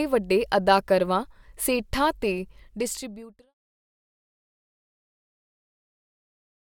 ਵਡੇ-ਵਡੇ ਅਦਾਕਰਵਾਂ, ਸੇਠਾਂ ਤੇ ਡਿਸਟ੍ਰੀਬਿਊਟਰਾਂ ਦੀ ਭਿਣ-ਭਿਣ ਨੂੰ ਉਹ ਵੀ ਨਹੀਂ ਸਨ ਰੋਕ ਸਕੇ.